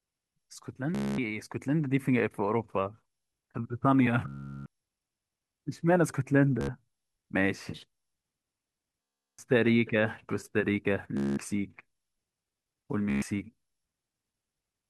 اسكتلندا ايه اسكتلندا دي في في اوروبا في بريطانيا اشمعنى اسكتلندا ماشي كوستاريكا كوستاريكا المكسيك والمكسيك